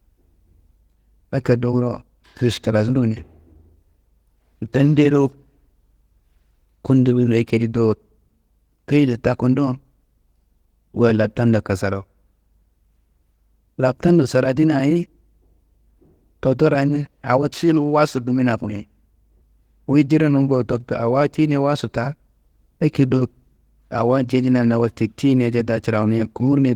Akedo wunu, dan dayei do akedi do, keyila takunu dowo, goyi lattamdo kassaro. Laptanna saradina ayi? Dottorrayi ni awo tiyinum wasu bimina ko. Wuyi njirenum ko awa tiyiniayi wasu ta, akedo awo jedinanna wote tiyinia ca ta cirawunu. Kowurunia